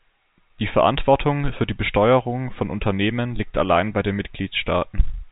Die Verantwortung für die Besteuerung von Unternehmen liegt allein bei den Mitgliedstaaten.